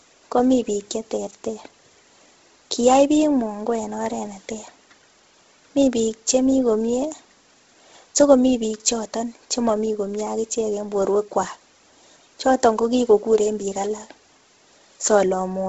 komi bik cheterter kiyai bik mungu en oret neterter, Mii bik chemii komie sikomii bik choton chemomi komie akichek en borwek kwak choton ko kokoruren bik alak solomonik.